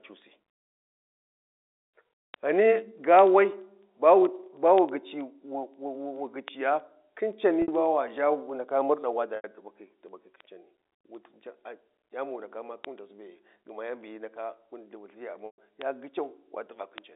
gyicusi Ghani ga wai ba wu ba wu gyici wu wu wu gyiciya khin cani ba wa zhawu ndaka zha wa murdau wa dada tibakhi khin cani yani bu wu ndaka umma khin tasi be e yandi ghi wulthin ya umman ya gyican wa tiba khin cani